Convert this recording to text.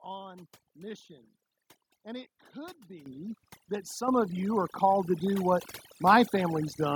on mission. And it could be that some of you are called to do what my family's done,